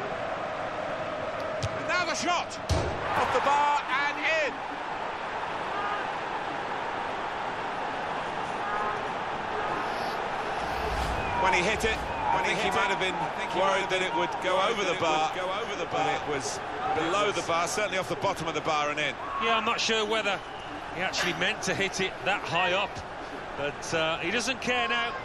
And now the shot! Off the bar and in! When he hit it, I think he might have been worried that it would go over the bar, but it was below the bar, certainly off the bottom of the bar and in. Yeah, I'm not sure whether he actually meant to hit it that high up, but uh, he doesn't care now.